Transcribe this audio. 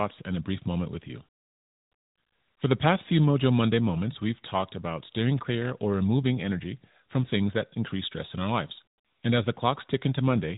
thoughts and a brief moment with you. For the past few Mojo Monday moments, we've talked about steering clear or removing energy from things that increase stress in our lives. And as the clocks tick into Monday,